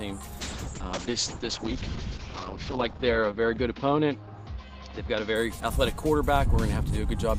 team this this week. we feel like they're a very good opponent. They've got a very athletic quarterback. We're going to have to do a good job